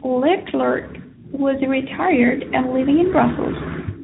LeClerc was retired, and living in Brussels.